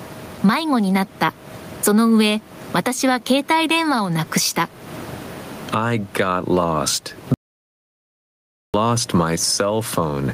迷子になった。その上、私は携帯電話をなくした。I got lost. lost my cell phone.